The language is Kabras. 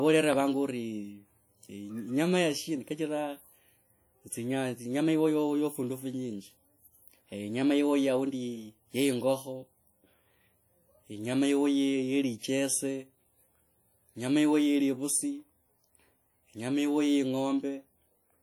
olerevanga orii, eeh, inyama ya shina, kachira, tsinya, inyama yo fundu fundi. Yinyama yiwo ya aundi ye ingokho, yinyama yiwe ye lichese. yinyama